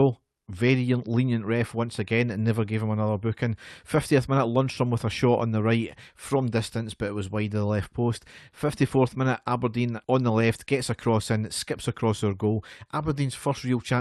very lenient ref once again and never gave him another booking. 50th minute, Lundstram with a shot on the right from distance, but it was wide of the left post. 54th minute, Aberdeen on the left gets across and skips across their goal. Aberdeen's first real chance